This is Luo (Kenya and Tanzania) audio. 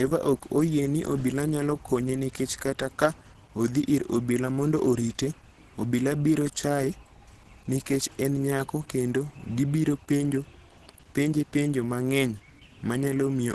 Eva ok oyie ni obila nyalo konye nikech kata ka odhi ir obila mondo orite, obila biro chaye nikech en nyako kendo gibiro penje penjo mang'eny manyalo miyo